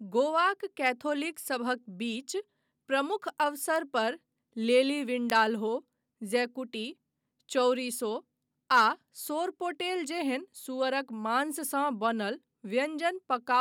गोवाक कैथोलिकसभक बीच प्रमुख अवसर पर लेली विंडाल्हो, ज़ैकुटी, चौरिसो, आ सोरपोटेल जेहन सुअरक मांससँ बनल व्यञ्जन पकाओल